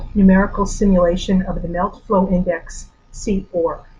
numerical simulation of the melt flow index, see or.